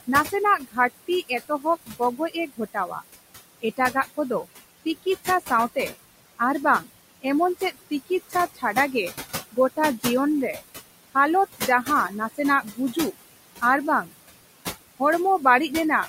ᱱᱟᱥᱮᱱᱟᱜ ᱜᱷᱟᱹᱴᱛᱤ ᱮᱛᱚᱦᱚᱵ ᱜᱚᱜᱚᱡ ᱮ ᱜᱷᱚᱴᱟᱣᱟ, ᱮᱴᱟᱜᱟᱜ ᱠᱚᱫᱚ ᱛᱤᱠᱤᱛᱪᱷᱟ ᱥᱟᱣᱛᱮ ᱟᱨᱵᱟᱝ ᱮᱢᱚᱱᱪᱮᱫ ᱛᱤᱠᱤᱛᱪᱷᱟ ᱪᱷᱟᱰᱟᱜᱮ ᱜᱚᱴᱟ ᱡᱤᱭᱚᱱᱨᱮ ᱦᱟᱞᱚᱛ ᱡᱟᱦᱟᱸ ᱱᱟᱥᱮᱱᱟᱜ ᱜᱩᱡᱩᱜ ᱟᱨᱵᱟᱝ ᱦᱚᱲᱢᱚ ᱵᱟᱹᱲᱤᱡᱽ ᱨᱮᱱᱟᱜ